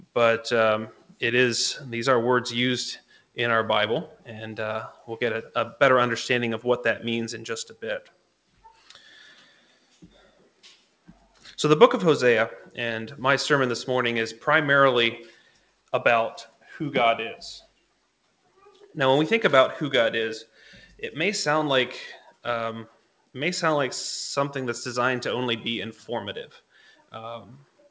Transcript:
but um, it is, these are words used in our Bible, and uh, we'll get a, a better understanding of what that means in just a bit. So, the book of Hosea, and my sermon this morning is primarily about who God is. Now, when we think about who God is, it may sound like um, it may sound like something that's designed to only be informative um,